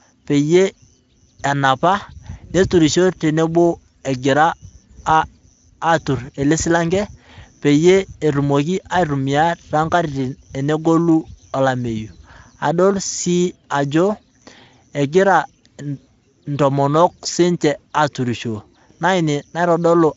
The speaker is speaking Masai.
peyie enapata neturisho tenebo egira atur ele silanke peyie etumoki aitumiyia toonkatitin tenegolu olameyu .adol sii ajo egira siininche ntomonok aaturisho naa ina naitodolu